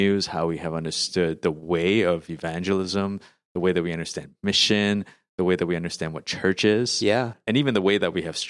news, how we have understood the way of evangelism, the way that we understand mission, the way that we understand what church is. Yeah. And even the way that we have